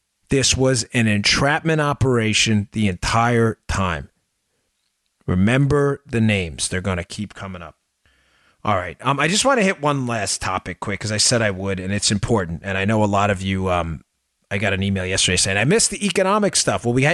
This was an entrapment operation the entire time. Remember the names. They're going to keep coming up. All right. Um, I just want to hit one last topic quick because I said I would, and it's important. And I know a lot of you. Um, I got an email yesterday saying I missed the economic stuff. Well, we